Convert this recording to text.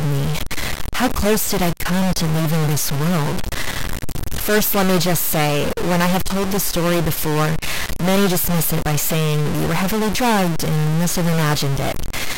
me. How close did I come to leaving this world? First, let me just say, when I have told this story before, many dismiss it by saying you were heavily drugged and must have imagined it.